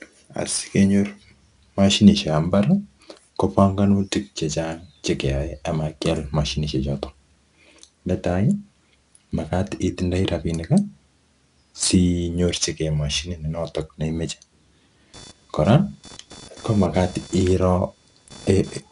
En komosuek cheisuldaen kabatisiet chebo minutik en kakmasuek chechang en emeetab Kenya ih. Kotindo ih anan kikochob baisietab banganutikab ih cheyae en nyorunetab ih mashinisiekab imbar. Kibakengeisiek chuton ih kotareti temik koker kole kaisuldaen icheket temisiet nyuan ih en oret ne nyalu. Kikonde icheket ih arorutik cheisubi anan cheker kole kanyorchike mashinisiek chebaisien en imbarenikuak ih choton ko cheuu